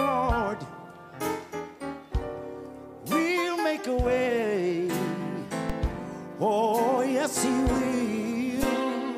Lord will make a way. Oh, yes, He will.